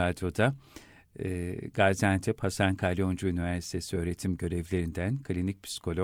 Radyo'da e, Gaziantep Hasan Kalyoncu Üniversitesi öğretim görevlerinden klinik psikolog